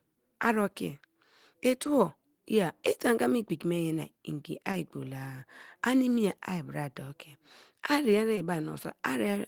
ari kia ituo yea i tanga me igbiki me nyanabngiii gbola-a animya ii bra daaokia, ari err iba mienso a